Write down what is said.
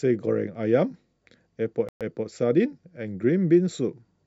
Goreng Ayam Epok Epok Sardin and Green Bean Soup